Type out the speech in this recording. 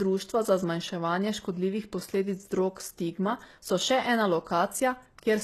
društva za zmanjševanje škodljivih posledic drog Stigma so še ena lokacija, kjer